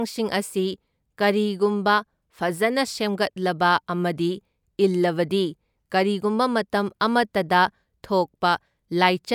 ꯑꯁꯤ ꯀꯔꯤꯒꯨꯝꯕ ꯐꯖꯅ ꯁꯦꯝꯒꯠꯂꯕ ꯑꯃꯗꯤ ꯏꯜꯂꯕꯗꯤ ꯀꯔꯤꯒꯨꯝꯕ ꯃꯇꯝ ꯑꯃꯇꯗ ꯊꯣꯛꯄ ꯂꯥꯢꯆꯠ